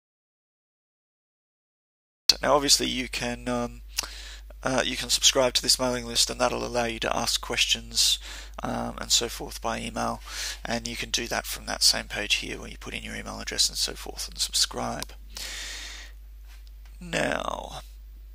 Now, obviously, you can um, uh, you can subscribe to this mailing list and that'll allow you to ask questions um, and so forth by email and you can do that from that same page here where you put in your email address and so forth and subscribe. Now